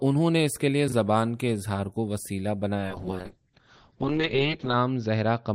انہوں نے اس کے لیے زبان کے اظہار کو وسیلہ بنایا ہوا ہے ان میں ایک نام زہرا